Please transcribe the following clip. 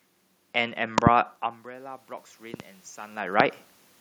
an umbrella blocks rain and sunlight right